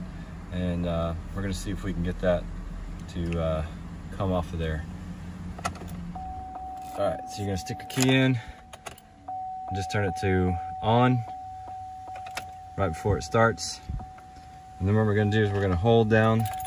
and uh, we're gonna see if we can get that to uh, come off of there. All right, so you're gonna stick a key in, just turn it to on right before it starts. And then what we're gonna do is we're gonna hold down